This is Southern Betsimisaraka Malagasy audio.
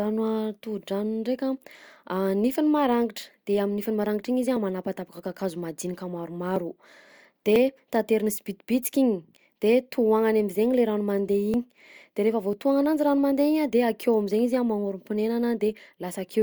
toho-dranony ndraika: nifiny marangitra, de amy nifiny marangitra igny izy a manapatapaka kakazo madinika maromaro, de taterina sibitibitika igny de tohagnany am'zaigny le rano mandeha igny, de rehefa voatohagna ananjy rano mandeha igny a de akeo am'zaigny izy a magnorom-ponenana de lasa akeo